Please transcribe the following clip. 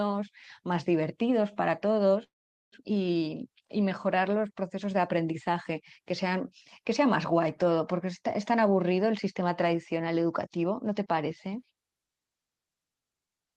más divertidos para todos y, y mejorar los procesos de aprendizaje, que sean, que sea más guay todo, porque es ta- es tan aburrido el sistema tradicional educativo, ¿no te parece?